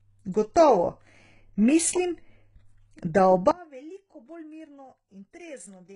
Gotovo, mislim, da oba veliko bolj mirno in trezno